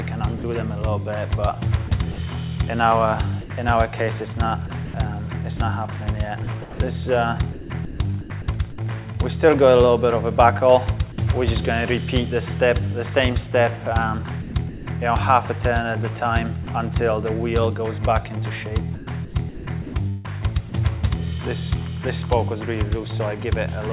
can undo them a little bit, but in our, in our case, it's not, um, it's not happening yet. This, uh, we still got a little bit of a buckle. We're just going to repeat the step, the same step, um, you know, half a turn at a time until the wheel goes back into shape. This, this spoke was really loose, so I give it a